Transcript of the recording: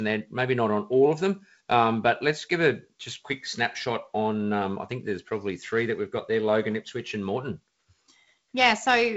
there. Maybe not on all of them, um, but let's give a just quick snapshot on. Um, I think there's probably three that we've got there: Logan, Ipswich, and Moreton. Yeah, so